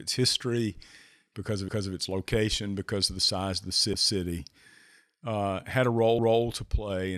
its history because of its location, because of the size of the city, uh, had a role to play in